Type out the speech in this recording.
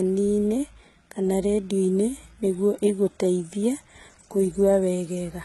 kana redio-inĩ nĩguo igũteithie kũigua wegega